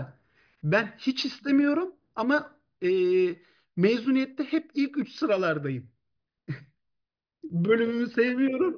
ben hiç istemiyorum ama e, mezuniyette hep ilk 3 sıralardayım. Bölümümü sevmiyorum.